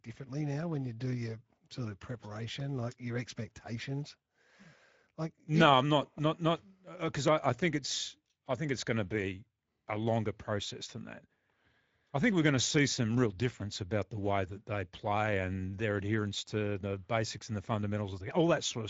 differently now when you do your sort of preparation, like your expectations? Like you... no, I'm not not not because uh, I, I think it's I think it's going to be a longer process than that. I think we're going to see some real difference about the way that they play and their adherence to the basics and the fundamentals of the all that sort of